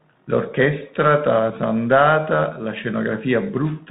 L'orchestra trasandata, la scenografia brutta,